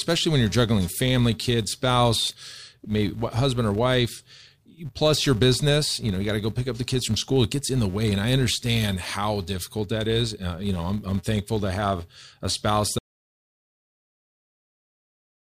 especially when you're juggling family, kid, spouse, maybe husband or wife, plus your business. You know, you got to go pick up the kids from school. It gets in the way, and I understand how difficult that is. Uh, you know, I'm, I'm thankful to have a spouse that